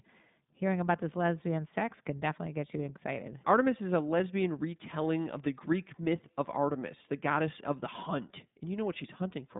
hearing about this lesbian sex can definitely get you excited. Artemis is a lesbian retelling of the Greek myth of Artemis, the goddess of the hunt. And you know what she's hunting for,